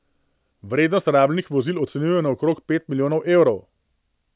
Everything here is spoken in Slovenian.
Vrednost rabljenih vozil ocenjujejo na okrog pet milijonov evrov.